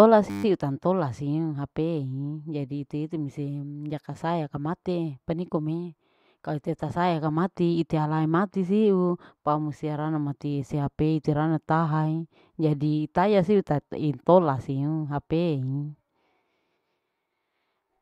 si itantola si hp hi jadi ite-ite mise dia kasaya kamate paniko me kalau ite tasaya kamati ite halai mati siu pau ma siu harana mati sie hp ite rana tahae jadi itaya siu itat intola siu hp